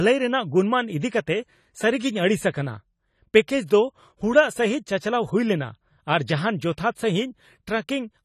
ᱵᱷᱟᱹᱞᱟᱹᱭ ᱨᱮᱭᱟᱜ ᱜᱩᱱᱢᱟᱱ ᱤᱫᱤ ᱠᱟᱛᱮ ᱥᱟᱹᱨᱤᱜᱤᱧ ᱟᱹᱲᱤᱥ ᱟᱠᱟᱱᱟ ᱾ᱯᱮᱹᱠᱮᱡᱽ ᱫᱚ ᱦᱩᱲᱟᱹᱜ ᱥᱟᱹᱦᱤᱡ ᱪᱟᱪᱟᱞᱟᱣ ᱦᱩᱭ ᱞᱮᱱᱟ, ᱟᱨ ᱡᱟᱦᱟᱱ ᱡᱚᱛᱷᱟᱛ ᱥᱟᱹᱦᱤᱡ ᱴᱨᱟᱠᱤᱝ